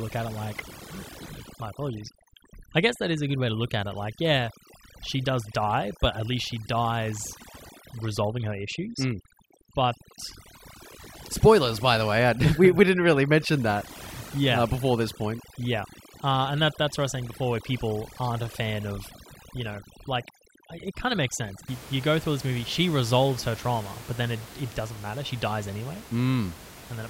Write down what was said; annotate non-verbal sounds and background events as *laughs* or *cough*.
look at it. Like, *coughs* my apologies. I guess that is a good way to look at it. Like, yeah, she does die, but at least she dies resolving her issues. Mm. But spoilers, by the way, I, *laughs* we we didn't really mention that. Yeah, uh, before this point. Yeah, uh, and that that's what I was saying before, where people aren't a fan of, you know, like it kind of makes sense. You, you go through this movie, she resolves her trauma, but then it, it doesn't matter. She dies anyway. Mm. And then it